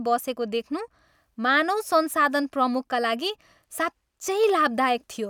बसेको देख्नु मानव संसाधन प्रमुखका लागि साँच्चै लाभदायक थियो।